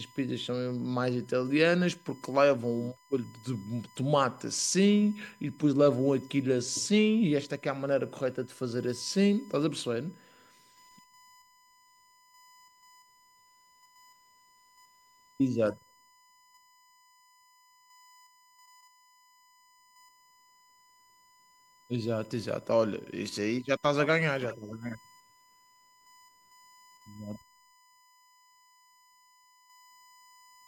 pizzas são mais italianas porque levam um molho de tomate assim, e depois levam aquilo assim, e esta aqui é a maneira correta de fazer assim, estás a perceber? Exato, exato, exato. Olha, isto aí já estás a ganhar, já estás a ganhar.